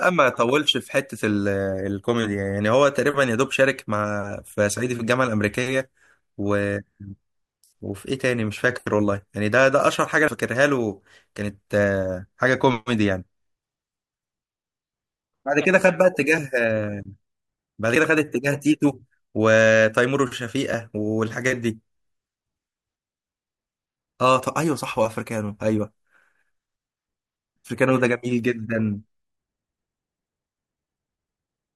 ما طولش في حته ال- الكوميدي يعني هو تقريبا يا دوب شارك مع في صعيدي في الجامعه الامريكيه و... وفي ايه تاني مش فاكر والله يعني ده ده اشهر حاجه انا فاكرها له كانت آه، حاجه كوميدي يعني بعد كده خد بقى اتجاه آه، بعد كده خد اتجاه تيتو وتيمور وشفيقة والحاجات دي اه طب ايوه صح وافريكانو ايوه افريكانو ده جميل جدا